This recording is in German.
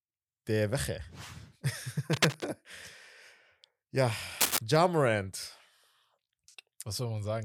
Der Woche. ja, Jamrand. Was soll man sagen,